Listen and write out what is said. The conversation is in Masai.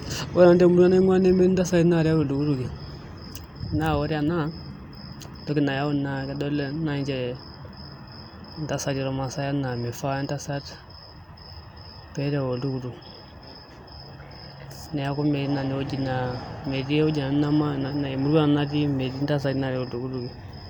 Ore nanu temurua naingua nemetii ntasati nareu oltukutuki naa ore ena entoki nayawu naa kedolo nai inche intasati olmasae enaa mifaa entasat peereu oltukutuk neku metii nanu ewueji naa emurua nanu natii metii intasati naareu oltukutuki.